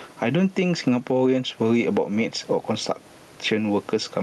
I don't think Singaporeans worry about maids or construction workers